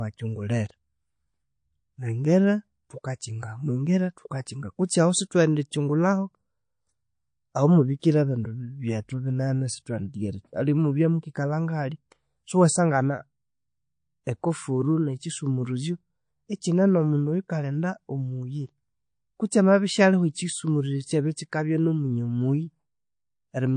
akabakyungulira, mwingire thukakyinga mwingire thukakyinga kutsi ahu sithwedi kyingulhahu, ahamubikire ebindu byethu bibene sithwedi aliwe mubye mukikalha ngahalha. Siwasangana ekofuru ne kyisumuruzu ikyine nomundu oyukalinda omuyi kutsi amabya isaliho ekyisumuruzu ikyabya kyikabya nomunye omuyi